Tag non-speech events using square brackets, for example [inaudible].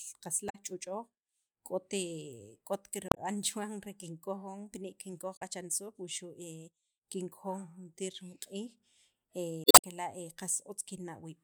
qas laj ch'u'ch'oj k'or [hesitation] k'ot kirb'an chuwan pina' kinkoj qaj che nisook wuxu' [hesitation] kinkojon juntir jun q'iij xa' kela' qas otz kinna' wiib'.